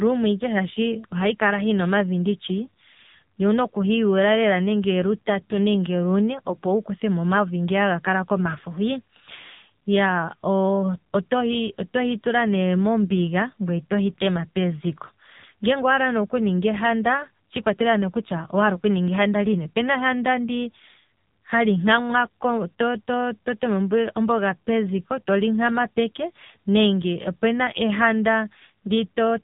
lumwe shaashi ohahi kala hina omavi nditshi, owuna oku hi yuula nande lutatu nenge lune opo wu hi kuthe omavi ngeya haga kala komafo hwii, oto- oto hi tula ne mombiga, ngweye otohi tema peziko, ngele owaala okuninga ehanda, otshiikwa telela ne kutya owaala okuninga ehanda lini, opena ehanda, opena ehanda ndi hali nkamwa to- to- to tema ombiga peziko toli nkama peke, nenge opena ehanda ndi too